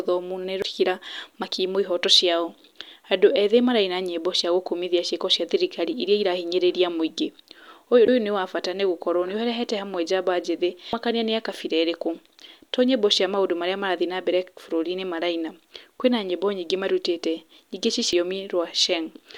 rũthomu na nĩ gũkira makiumwo ihooto ciao, andũ ethĩ maraina nyĩmbo cia gũkũmithia ciĩko cia thirikari irĩa irahinyĩrĩria mũingĩ, ũndũ ũyũ nĩ wa bata tondũ nĩ ũrehete hamwe njamba njĩthĩ hatekũmakania nĩ kabĩra ĩrĩkũ, to nyĩmbo cia maũndũ marĩa marathiĩ na mbere bũrũri-inĩ maraina, kwĩna nyĩmbo nyingĩ marutĩte, ingĩ ci cia rũthiomi rwa sheng,